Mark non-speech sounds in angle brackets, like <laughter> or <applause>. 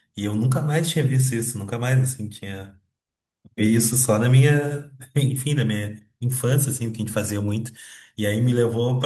E eu nunca mais tinha visto isso, nunca mais, assim, tinha Isso só na minha, <laughs> enfim, na minha infância, assim, que a gente fazia muito. E aí me levou